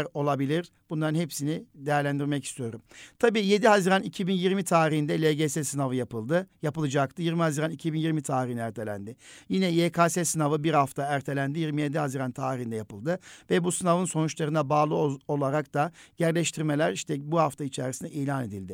olabilir? Bunların hepsini değerlendirmek istiyorum. Tabii 7 Haziran 2020 tarihinde LGS sınavı yapıldı. Yapılacaktı. 20 Haziran 2020 tarihine ertelendi. Yine YKS sınavı bir hafta ertelendi. 27 Haziran tarihinde yapıldı. Ve bu sınavın sonuçlarına bağlı olarak da yerleştirmeler işte bu hafta içerisinde ilan edildi.